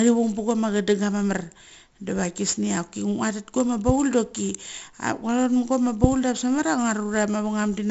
chivung ba guama chedenga mamar diva chisnia choki ngua chet. Guama baul doki angebes mamar chia anga ma rura mavengam de thi